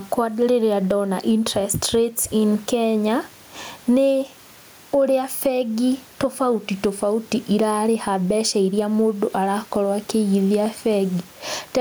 makwa rĩrĩa ndona interest rates in Kenya, nĩ ũrĩa bengi tofauti tofauti irarĩha mbeca iria mũndũ arakorwo akĩigithia bengi, ta